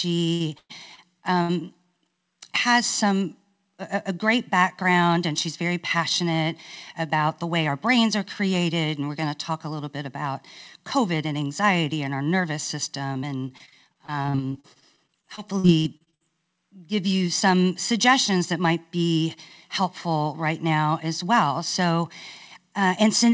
she um, has some a, great background and she's very passionate about the way our brains are created. And we're going to talk a little bit about COVID and anxiety and our nervous system and um, hopefully give you some suggestions that might be helpful right now as well. So, uh, and